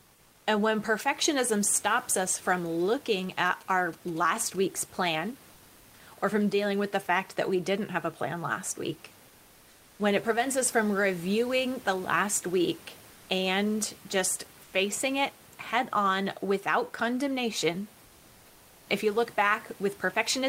And when perfectionism stops us from looking at our last week's plan or from dealing with the fact that we didn't have a plan last week, when it prevents us from reviewing the last week and just facing it head on without condemnation. If you look back with perfectionism,